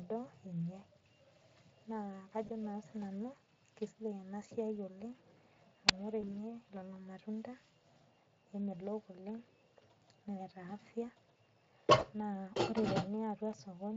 enyae naa kajo si nanu kisidai ena siai oleng' amu ore ninye lelo matunda kemelok oleng' neeta afya naa teniya atua sokoni,